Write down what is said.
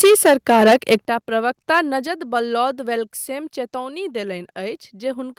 सरकारक एकटा प्रवक्ता नजत वल्लौद बेल्कसेम चेतौनी देलनि अछि जे हुनकर